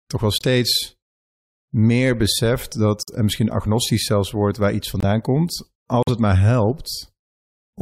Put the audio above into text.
toch wel steeds meer beseft dat, en misschien agnostisch zelfs wordt, waar iets vandaan komt, als het maar helpt